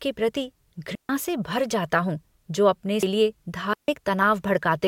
के प्रति घृणा से भर जाता हूँ जो अपने के लिए धार्मिक तनाव भड़काते